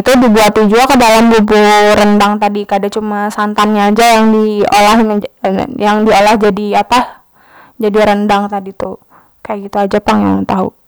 itu dibuati jua ke dalam bubur rendang tadi kada cuma santan nya aja yang di olah yang diolah jadi apah jadi rendang tadi tu kaya gitu aja pang yang ulun tahu.